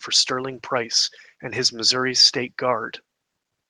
for Sterling Price and his Missouri State Guard.